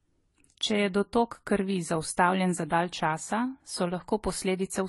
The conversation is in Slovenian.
Če je dotok krvi zaustavljen za dalj časa, so lahko posledice